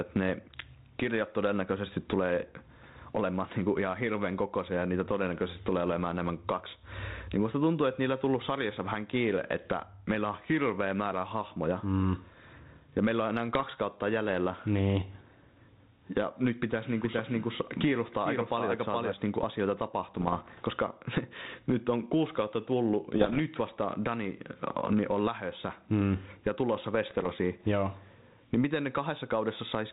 että ne kirjat todennäköisesti tulee olemaan niin kuin ihan hirveän kokoisia ja niitä todennäköisesti tulee olemaan enemmän kuin kaksi. Niin musta tuntuu, että niillä on tullut sarjassa vähän kiile, että meillä on hirveä määrä hahmoja. Mm. Ja meillä on enää kaksi kautta jäljellä. Niin. Ja nyt pitäisi niin kuin kiirustaa aika paljon, että saataisiin kuin niinku asioita tapahtumaan, koska nyt on kuusi kautta tullut ja nyt vasta Dani äh, niin on lähössä mm. ja tulossa Westerosiin. Joo. Niin miten ne kahdessa kaudessa saisi